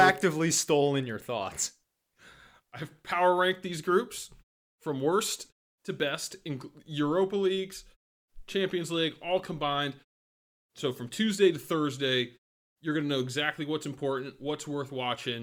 proactively stolen your thoughts. I've power ranked these groups from worst to best in Europa Leagues, Champions League, all combined. So from Tuesday to Thursday, you're going to know exactly what's important, what's worth watching.